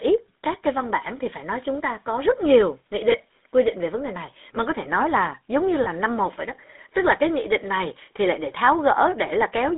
kỹ các cái văn bản thì phải nói chúng ta có rất nhiều nghị định quy định về vấn đề này. Mà vâng. có thể nói là giống như là năm một vậy đó tức là cái nghị định này thì lại để tháo gỡ để là kéo